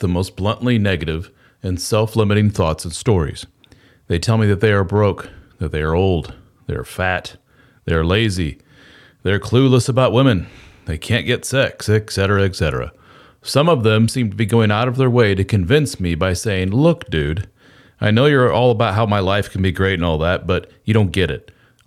the most bluntly negative and self limiting thoughts and stories. They tell me that they are broke, that they are old, they are fat, they are lazy, they're clueless about women, they can't get sex, etc., etc. Some of them seem to be going out of their way to convince me by saying, Look, dude, I know you're all about how my life can be great and all that, but you don't get it.